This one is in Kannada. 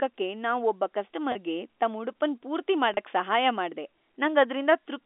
ನಾನ್ ಒಬ್ಬ ಕಸ್ಟಮರ್‌ಗೆ ತಮ್ ಉಡುಪನ್ ಪೂರ್ತಿ ಮಾಡಕ್ಕೆ ಸಹಾಯ ಮಾಡ್ದೆ ನಂಗ್ ಅದ್ರಿಂದ ತೃಪ್ತಿ